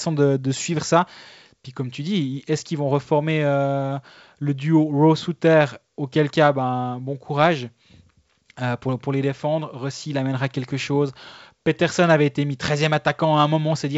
de, de suivre ça. Puis comme tu dis, est-ce qu'ils vont reformer euh, le duo sous souter Auquel cas, ben, bon courage euh, pour, pour les défendre. Rossi, il amènera quelque chose. Peterson avait été mis 13e attaquant à un moment, c'est dire